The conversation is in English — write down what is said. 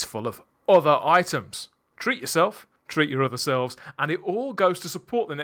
full of other items. Treat yourself, treat your other selves, and it all goes to support the